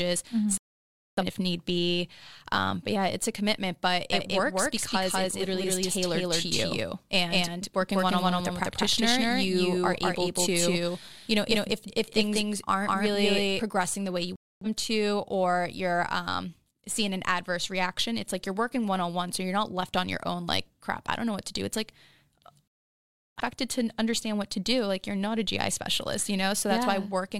mm-hmm. if need be. Um, but yeah, it's a commitment, but it works because it literally is tailored to you and working one-on-one with a practitioner you are able to you know if if things aren't really progressing the way you them to or you're um, seeing an adverse reaction it's like you're working one-on-one so you're not left on your own like crap i don't know what to do it's like expected to understand what to do like you're not a gi specialist you know so that's yeah. why working